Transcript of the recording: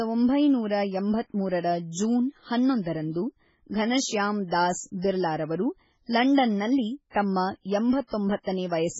ಒಂಬೈನೂರ ಎಂಬತ್ತ್ಮೂರರ ಜೂನ್ ಹನ್ನೊಂದರಂದು ಘನಶ್ಯಾಮ್ ದಾಸ್ ಬಿರ್ಲಾರವರು ಲಂಡನ್‌ನಲ್ಲಿ ತಮ್ಮ ಎಂಬತ್ತೊಂಬತ್ತನೇ